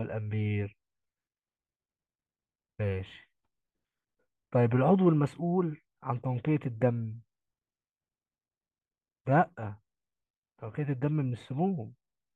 الأمبير ماشي طيب العضو المسؤول عن تنقية الدم لا تنقية الدم من السموم